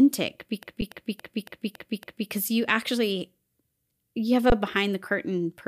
authentic because you actually you have a behind the curtain